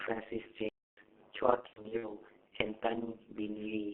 Francis James Chua Kim Yeow and Tay Bin Wee